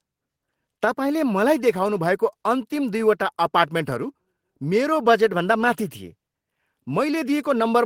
तपाईँले मलाई देखाउनुभएको अन्तिम दुई वटा अपार्टमेन्टहरू मेरो बजेटभन्दा माथि थिए। मैले दिएको नम्बरमा